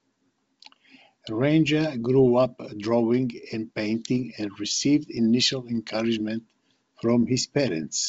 Ranger grew up drawing and painting and received initial encouragement from his parents.